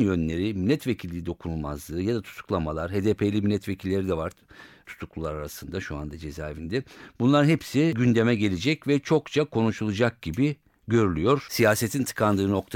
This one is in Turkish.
yönleri, milletvekili dokunulmazlığı ya da tutuklamalar, HDP'li milletvekilleri de var tutuklular arasında şu anda cezaevinde. Bunların hepsi gündeme gelecek ve çokça konuşulacak gibi görülüyor. Siyasetin tıkandığı noktada